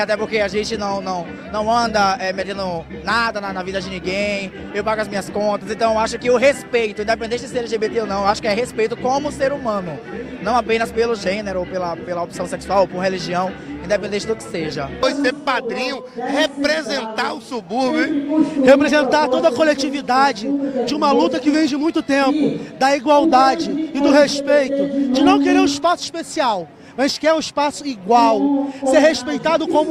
Até porque a gente não, não, não anda é, metendo nada na, na, vida de ninguém, eu pago as minhas contas, então acho que o respeito, independente de ser LGBT ou não, acho que é respeito como ser humano, não apenas pelo gênero, ou pela, pela opção sexual, ou por religião, independente do que seja. Foi ser padrinho, representar o subúrbio, hein? representar toda a coletividade de uma luta que vem de muito tempo, da igualdade e do respeito, de não querer um espaço especial mas quer um espaço igual. Ser respeitado como